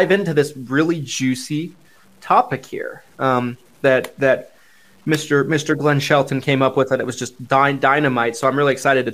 into this really juicy topic here um, that that Mr. Mr. Glenn Shelton came up with that it was just dy- dynamite. So I'm really excited to